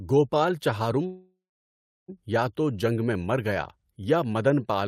گوپال چہارم یا تو جنگ میں مر گیا یا مدنپال